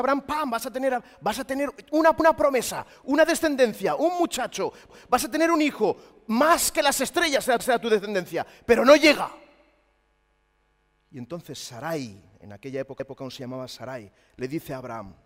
Abraham, pam, vas a tener, vas a tener una promesa, una descendencia, un muchacho, vas a tener un hijo, más que las estrellas será tu descendencia, pero no llega. Y entonces Sarai, en aquella época aún se llamaba Sarai, le dice a Abraham,